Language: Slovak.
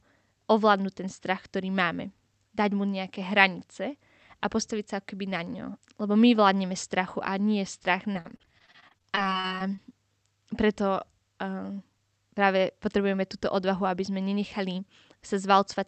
ovládnuť ten strach, ktorý máme. Dať mu nejaké hranice a postaviť sa keby na ňo. Lebo my vládneme strachu a nie je strach nám. A preto uh, práve potrebujeme túto odvahu, aby sme nenechali sa zvalcovať